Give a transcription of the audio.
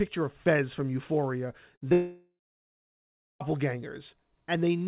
picture of Fez from Euphoria. They doppelgangers, and they